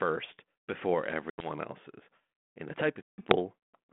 first before everyone else's. And the type of people